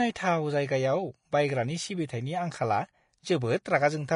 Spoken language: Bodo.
नायथाव जायगायाव बायग्रानि सिबिथायनि आंखाला जोबोद रागा जोंथाव।